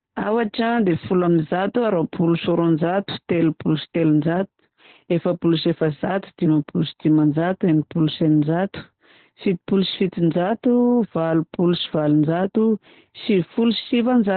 Aotra dia folo amby zato a, roapolo sy roanjato, telopolo sy telonjato, efapolo sy efajato, dimampolo sy dimanjato, enimpolo sy eninjato, fitopolo sy fitonjato, valopolo sy valonjato, sivifolo sy sivanjato.